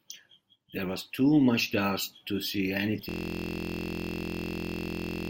There was too much dust to see anything.